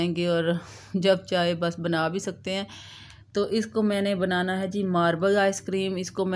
जाएंगे और जब चाहे बस बना भी सकते हैं तो इसको मैंने बनाना है जी मार्बल आइसक्रीम इसको